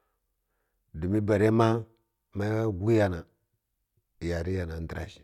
dumin bulə ma ma guri ya na yuri ya na ndərau zhi